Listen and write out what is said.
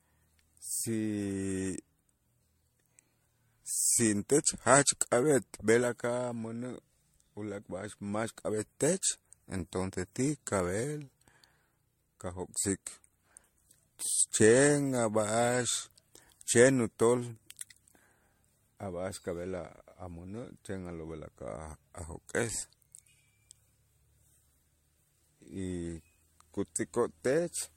Si- si intech jach k'ab'et b'el aka'aj amänä' ulaak' b'a'a'x max k'ab'etech, entonces si kab'el kajok'sik chen a' b'a'ax chen utool a' b'a'ax kab'el a- amänä' chen a'lo' b'el aka'aj a jok'es, kutz'ikoo' tech